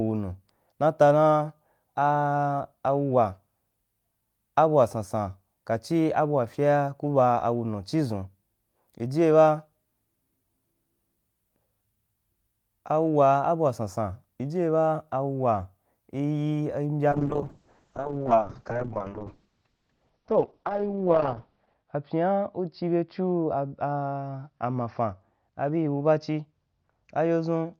wunu natadan a wuwa a buasansan, ka chi bua fyea ku ba wunu chidʒun jije ba a wuwa abua sunsan jijiba awuwaiyi imbya ndo awuwa kai gban do toh auwa kapyian u chibechu a mafan abiu bu bachi ayodʒun